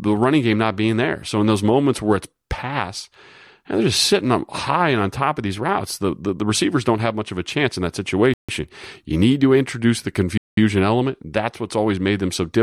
the running game not being there. So in those moments where it's pass and they're just sitting up high and on top of these routes. The, the, the receivers don't have much of a chance in that situation. You need to introduce the confusion element. That's what's always made them so